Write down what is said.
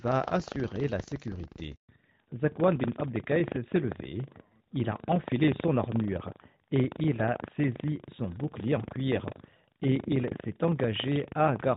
va assurer la sécurité. Zakwan bin Abdekais s'est levé, il a enfilé son armure et il a saisi son bouclier en cuir et il s'est engagé à